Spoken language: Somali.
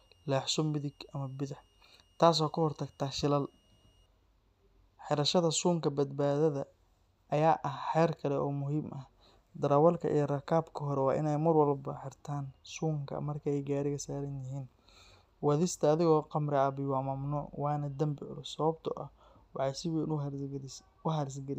“leexso midig” ama bidix”, taas oo ka hortagta shilal. Xirashada suunka badbaadada ayaa ah xeer kale oo muhiim ah; darawalka iyo rakaabka hore waa inay mar walba xirtaan suunka marka ay gaariga saaran yihiin. Wadista adigoo khamri cabay waa mamnuuc, waana dembi culus, sababtoo ah waxay si weyn u halis